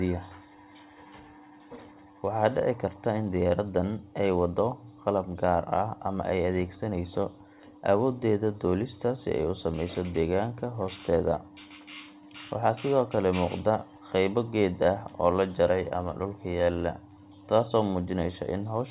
badiyaa. Waxaa dhici karta in diyaaraddan ay wado qalab gaar ah ama ay adeegsanayso awooddeeda duulista si ay u saameyso deegaanka hoosteeda. Waxaa sidoo kale muuqda qaybo geedo ah oo la jaray ama dhulka yaalla, taasoo muujinaysa in howshan